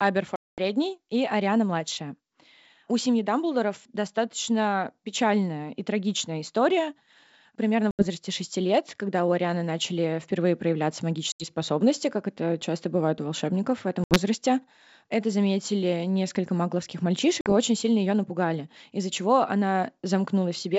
Аберфорд средний и Ариана младшая. У семьи Дамблдоров достаточно печальная и трагичная история. Примерно в возрасте 6 лет, когда у Арианы начали впервые проявляться магические способности, как это часто бывает у волшебников в этом возрасте, это заметили несколько магловских мальчишек очень сильно ее напугали, из-за чего она замкнулась в себе,